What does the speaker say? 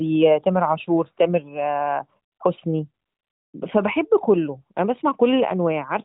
آه، تامر عاشور تامر آه، حسني فبحب كله انا بسمع كل الانواع عارفه